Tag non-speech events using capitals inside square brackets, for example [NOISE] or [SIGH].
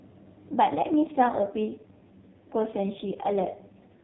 but let me sound a [UNINTELLIGIBLE] alert